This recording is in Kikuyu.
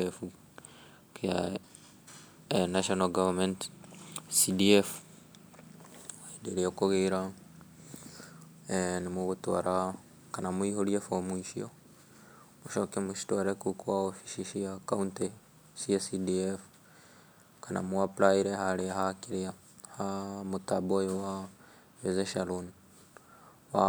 kĩa National Government CDF , na hĩndĩ ĩrĩa ũkũgĩra, nĩmũgũtwara, kana mũihũrie bomu icio, mũcoke mũcitware kũu wabici, ici cia kaũntĩ, cia CDF, kana mũ apply ĩre harĩa hakĩrĩa, mũtambo ũyũ wa Wezesha Loan,